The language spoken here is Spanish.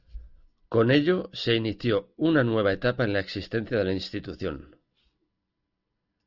Con ello se inició una nueva etapa en la existencia de la institución.